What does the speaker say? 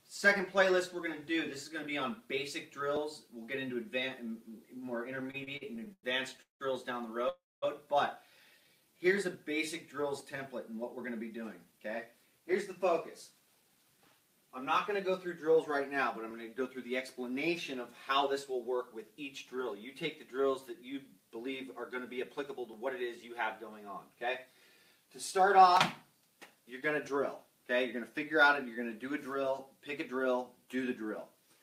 second playlist we're going to do, this is going to be on basic drills. We'll get into advanced, more intermediate and advanced drills down the road, but here's a basic drills template and what we're going to be doing, okay? Here's the focus. I'm not going to go through drills right now, but I'm going to go through the explanation of how this will work with each drill. You take the drills that you believe are going to be applicable to what it is you have going on, okay? To start off, you're going to drill. Okay, you're going to figure out it. You're going to do a drill, pick a drill, do the drill.